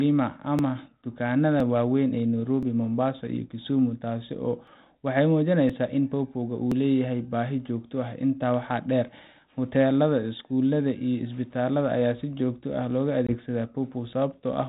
ama dukan maada weyn Nairobi, Mombasa, Kisumu taasi oo waxey umujiineysa in pawpaw uleya ha baahi joogta eh oo inta waxa der hotel ama iskulada ama isbatalada aya si joogta ah loga adegsad pawpaw sababto ah